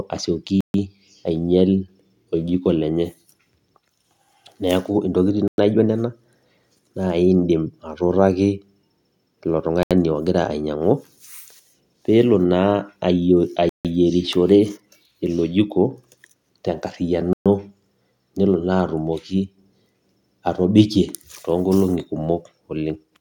asioki ainyel oljiko lenye. Neeku intokiting naijo nena, nai indim atuutaki ilo tung'ani ogira ainyang'u, pelo naa ayierishore ilo jiko, tenkarriyiano, nelo naa atumoki atobikie toonkolong'i kumok oleng'.